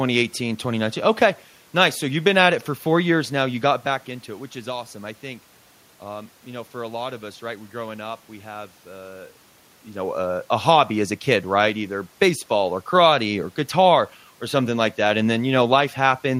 2018, 2019. Okay. Nice. So you've been at it for four years now. You got back into it, which is awesome. I think, um, you know, for a lot of us, right? We're growing up, we have, uh, you know, a, a hobby as a kid, right? Either baseball or karate or guitar or something like that. And then, you know, life happens,